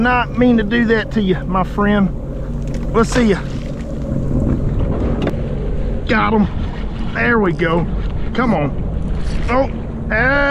not mean to do that to you, my friend. Let's see you. Got him. There we go. Come on. Oh, that